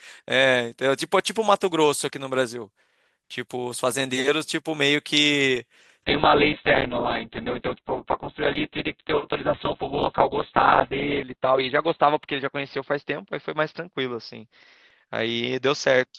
É, então, tipo, tipo Mato Grosso aqui no Brasil. Tipo, os fazendeiros, tipo, meio que tem uma lei externa lá, entendeu? Então, tipo, para construir ali, teria que ter autorização, o povo local gostar dele e tal. E já gostava porque ele já conheceu faz tempo, aí foi mais tranquilo, assim. Aí deu certo.